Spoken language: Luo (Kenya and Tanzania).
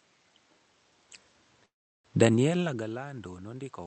Daniela Gallardo nondiko